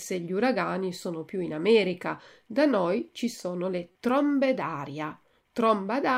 se gli uragani sono più in America, da noi ci sono le trombe d'aria, tromba